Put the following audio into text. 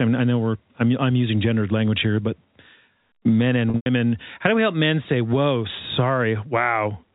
I, mean, I know we're I'm, I'm using gendered language here, but men and women. How do we help men say, "Whoa, sorry, wow,